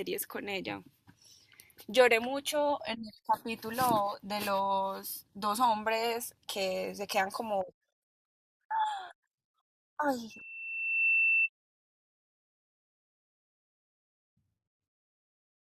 series con ella. Lloré mucho en el capítulo de los dos hombres que se quedan como... Ay,